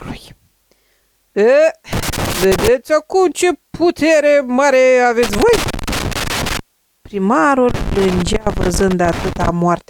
E, vedeți acum ce putere mare aveți voi? Primarul plângea văzând atâta moarte